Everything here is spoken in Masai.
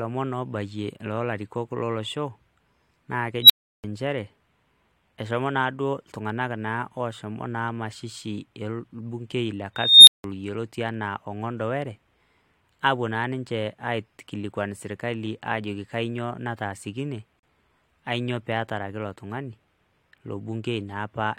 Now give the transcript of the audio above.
lomon loobayie loo larikok lo losho naake njere, eshomo naa duo iltung'anak inaang' oshomo naa mashishi orbungei le yioloti enaa Ong'ondo Were apuo naa ninje aikilikuan serkali ajoki kianyoo nataasakine, ainyoo peetarki ilo tung'ani, ilo bungei naa apa